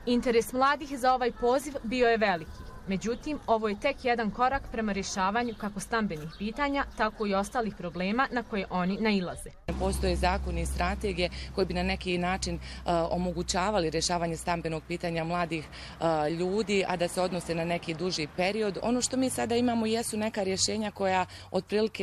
Interes mladih za ovaj poziv bio je veliki. Međutim, ovo je tek jedan korak prema rješavanju kako stambenih pitanja, tako i ostalih problema na koje oni nailaze postoje zakoni i strategije koji bi na neki način e, omogućavali rešavanje stambenog pitanja mladih e, ljudi, a da se odnose na neki duži period. Ono što mi sada imamo jesu neka rješenja koja otprilike